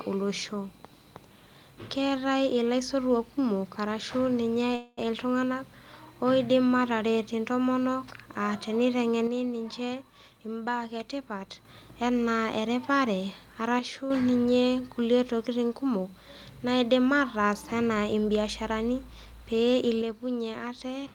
olosho. Keatai ilaisotuak kumok ashu ninye iltung'ana oidim ataret intomonok a teneiteng'eni ninche imbaa etipat anaa eripare arashu ninye kulie tokitin kumok naidim ataas anaa imbiasharani pee eilepunyie ate te